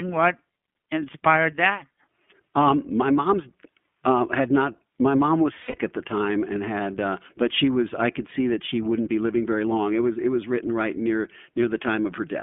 What inspired that? Um, my mom's uh, had not my mom was sick at the time and had uh, but she was i could see that she wouldn't be living very long it was it was written right near near the time of her death